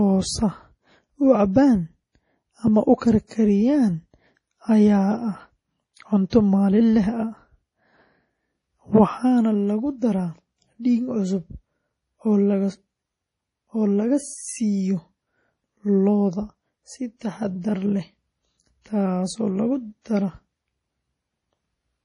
toos ah u cabaan ama u karkariyaan ayaa ah cunto maalinle ah, waxaana lagu daraa dhiig cusub oo laga siiyo lo’da si taxaddar leh, taasoo la